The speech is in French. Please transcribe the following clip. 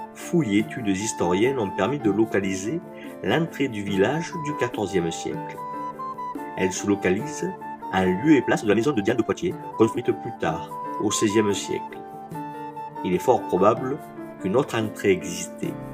fouilles et études historiennes ont permis de localiser l'entrée du village du XIVe siècle. Elle se localise en lieu et place de la maison de Diane de Poitiers, construite plus tard, au XVIe siècle. Il est fort probable qu'une autre entrée existait.